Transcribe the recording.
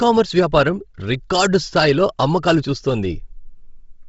Commerce వ్యాపారం record స్థాయిలో అమ్మకాలు చూస్తోంది.